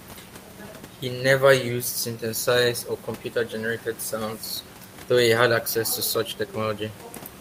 He never used synthesized or computer-generated sounds, though he had access to such technology.